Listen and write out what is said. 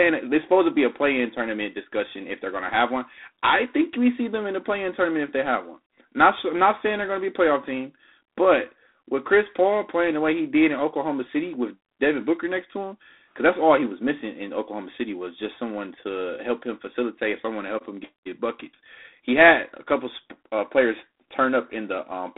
playing. are supposed to be a play-in tournament discussion if they're going to have one. I think we see them in the play-in tournament if they have one. Not not saying they're going to be a playoff team, but with Chris Paul playing the way he did in Oklahoma City with Devin Booker next to him, because that's all he was missing in Oklahoma City was just someone to help him facilitate, someone to help him get, get buckets. He had a couple uh, players turn up in the um,